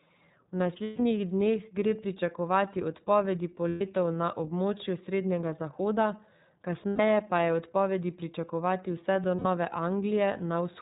V naslednjih dneh gre pričakovati odpovedi poletov na območju srednjega zahoda, kasneje pa je odpovedi pričakovati vse do Nove Anglije na